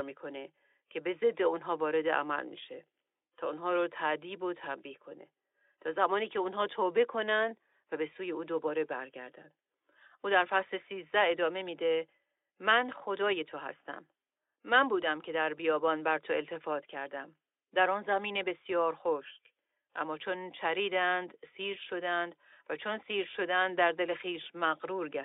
میکنه که به ضد اونها وارد عمل میشه تا اونها رو تعدیب و تنبیه کنه تا زمانی که اونها توبه کنن و به سوی او دوباره برگردن. او در فصل 13 ادامه میده من خدای تو هستم. من بودم که در بیابان بر تو التفات کردم. در آن زمین بسیار خشک. اما چون چریدند، سیر شدند و چون سیر شدند در دل خیش مغرور